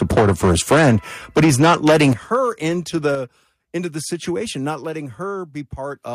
supportive for his friend, but he's not letting her into the into the situation, not letting her be part